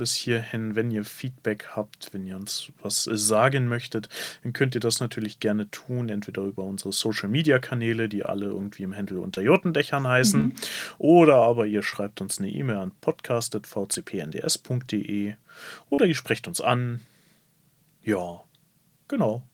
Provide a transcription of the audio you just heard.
bis hierhin. Wenn ihr Feedback habt, wenn ihr uns was sagen möchtet, dann könnt ihr das natürlich gerne tun. Entweder über unsere Social Media Kanäle, die alle irgendwie im Handel unter Jotendächern heißen, mhm. oder aber ihr schreibt uns eine E-Mail an podcast.vcpnds.de oder ihr sprecht uns an. Ja, genau.